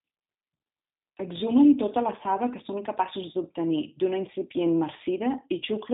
Exhumen tota la saba que són capaços d'obtenir d'una incipient marcida i xuclen